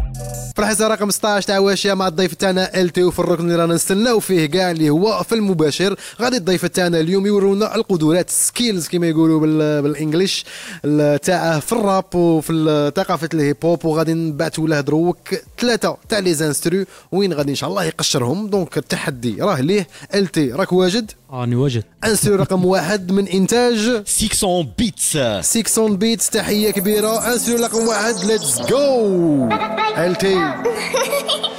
في الحصه رقم 16 تاع واشيا مع الضيف تاعنا ال تي وفي الركن اللي رانا نستناو فيه كاع اللي هو في المباشر غادي الضيف تاعنا اليوم يورونا القدرات سكيلز كما يقولوا بالانجلش تاعه في الراب وفي ثقافه الهيب هوب وغادي نبعثوا له دروك ثلاثه تاع لي زانسترو وين غادي ان شاء الله يقشرهم دونك التحدي راه ليه ال تي راك واجد راني واجد انسترو رقم واحد من انتاج 600 بيتس 600 بيتس تحيه كبيره انسترو رقم واحد ليتس جو تي